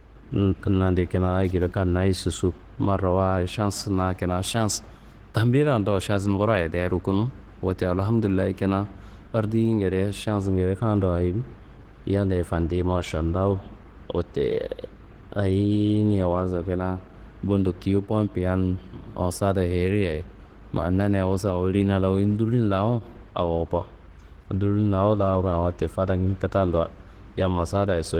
n- nande kina akedo kannayi seso marawayid šans na kina šans tambinado šans ngura yende rukunu. Wote Alhamdullayi kina ardiyi ngede šans ngede kaaduwa ayi? Yalleye fandi Mašallawu, wote ayiniye walsu kina, bundo tuyo pompe yan masada yerriyaye ma naniya wusa woli na la wuyi dulin lawu awoko, dulin lawu lawuka wote fada kitaduwa yam masadayi soyi